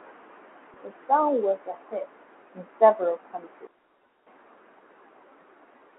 The song was a hit in several countries.